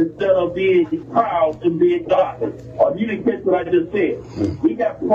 instead of being proud and being godly. Or you didn't catch what I just said. Hmm. We got